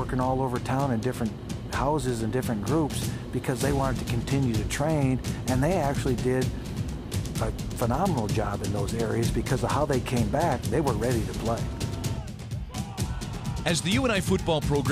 working all over town in different houses and different groups because they wanted to continue to train, and they actually did a phenomenal job in those areas because of how they came back, they were ready to play. As the UNI football program